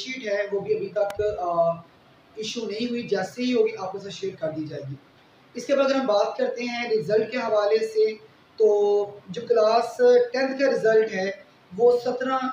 sheet है वो भी अभी तक इशू नहीं हुई जैसे ही होगी आपको से शेयर कर दी जाएगी इसके बाद अगर हम बात करते हैं रिज़ल्ट के हवाले से तो जो क्लास टेंथ का रिज़ल्ट है वो सत्रह